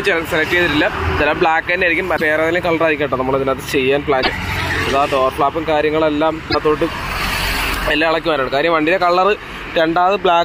select ചെയ്തിട്ടില്ല ചില black തന്നെ ആയിരിക്കും വേറെ ഏതെങ്കിലും കളർ ആയിരിക്കും കേട്ടോ നമ്മളിതിനകത്ത് ചെയ്യാൻ പ്ലാൻ ചെയ്തിരിക്കുക ആ ഡോർ ഫ്ലാപ്പും കാര്യങ്ങളെല്ലാം നമ്മളതിനകത്തോട്ട് എല്ലാം ഇളക്കി വരണം കാര്യം വണ്ടിയുടെ കളർ രണ്ടാമത്